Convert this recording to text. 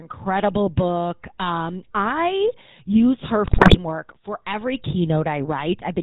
incredible book. Um, I use her framework for every keynote I write. I've been